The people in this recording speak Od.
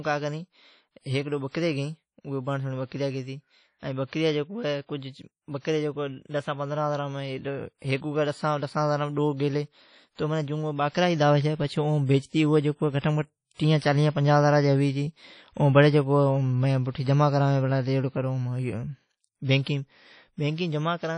کا کریں ھیک ڈو بکریا گئیں، ایں بکریا جکو ھی ھیکوکی ڈساں ھزارام ڈو گیلیا، تو باکرا عید آوی اوم بیچتی گھٹ میں گھٹ ٹیھ چالیھ پنجاھ ھزاراں جا ھوی چھی، ائا اٹھو جما کراویںبینیم کاں